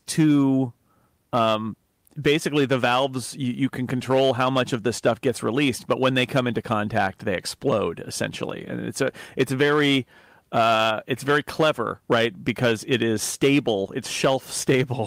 two um, basically the valves you, you, can control how much of this stuff gets released, but when they come into contact, they explode essentially, and it's a it's very uh, it's very clever, right? Because it is stable, it's shelf stable